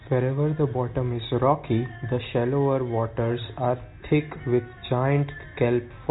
Wherever the bottom is rocky, the shallower waters are thick with giant kelp